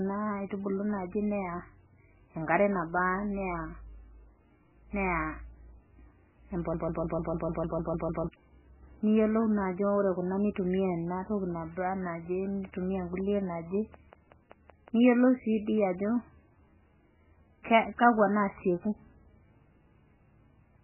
kuna aitubulu nai neya enkare nabaa, neya empolea niyiolou naajo ore kuna nitumia enatoki nabaa enaje, nitumia nkulie naba naje. Niyiolou si di ajo, kakwa naseku.